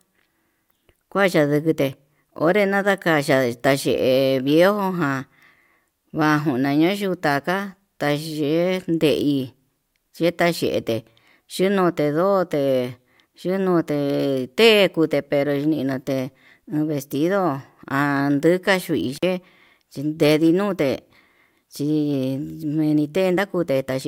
kuaya ndukute onre nada kaya tayee, nde viejo ján vanguna yuu tuka ta'a yei ndei xhenda yete xhino ndedote yenuu tete pero ndingate vestido han ndika yui teye chindedi nute, chindaku nachina ndenkute